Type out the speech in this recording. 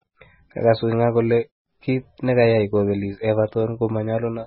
kagas Wenger kole kiit negayai kopelis Everton komanyalunot